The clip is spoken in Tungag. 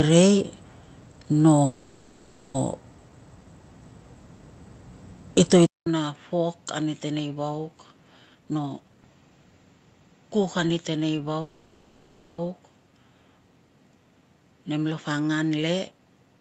serei no itoiton a pok ani teneivauk, no kuk ani teneivauk, nemlapa angan le, au